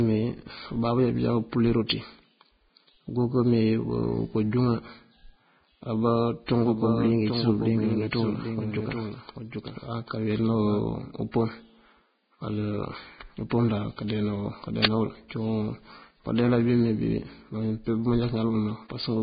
wímeewí bababú já bujá bul upule urooţí ţí. Uguk wímeewí wuko júŋa abaţú ngëko bëliyëng ayíis wul bëliyëng dí bameţú wul kanjúkan. Kanreena umpoom, upoom ndaŋ kandeena wul. Cúun bandeela bí mëmee bí bañaan ŋal bul mak pasëk